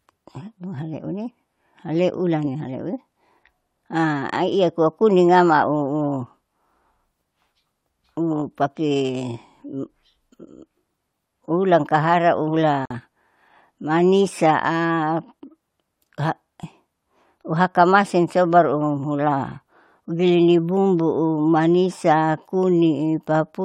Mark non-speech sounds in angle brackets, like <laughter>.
ohale uni hale ulang hale <hesitation> ai iya kuah kuning am au pake hulan kahara ula manisa ah uhaka masin sou baru amhula balini bumbu u manisa, kuning, paputi,